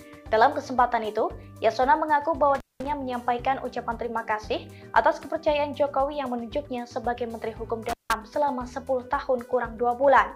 Dalam kesempatan itu, Yasona mengaku bahwa menyampaikan ucapan terima kasih atas kepercayaan Jokowi yang menunjuknya sebagai Menteri Hukum dan HAM selama 10 tahun kurang dua bulan.